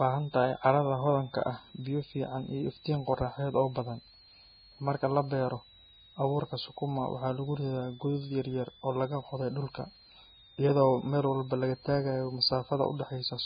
baahan tahay carrada hodanka ah, biyo fiican, iyo iftiin qorraxeed oo badan. Marka la beero, abuurka sukuma waxa lagu ridaa godad yar yar oo laga qoday dhulka, iyadoo meel walba laga tagayo masaafada u dhaxaysa